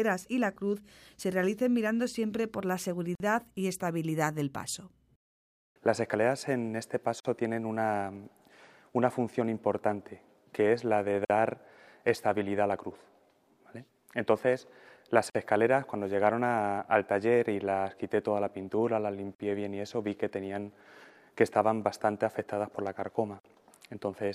y la cruz se realicen mirando siempre por la seguridad y estabilidad del paso. Las escaleras en este paso tienen una, función importante, que es la de dar estabilidad a la cruz. Entonces, las escaleras, cuando llegaron al taller y las quité toda la pintura, las limpié bien y eso, vi que, tenían, que estaban bastante afectadas por la carcoma. Entonces